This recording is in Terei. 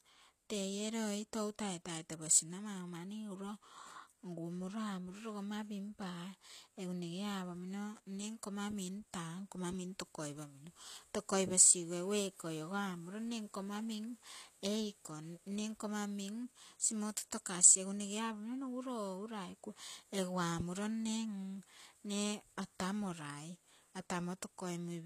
teie loi tou taitai toposina mau mani uro ngu muro amuro logomma mim paa egu nege apomino mne nkomma mim taa nkomma mim tokoipomino, tokoiposigu egu eikoi ogo amuro mne nkomma mim eiko. mne nkomma mim simoto tokasi, egu nge apomino noga lo ouraiku egu amuro mne atamorai. atamo tokoimuipisu